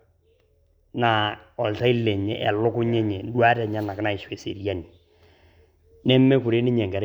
naa oltau lenye, elekunya enye , n`duat enye naisho eseriani. Nemekuret ninye enkerai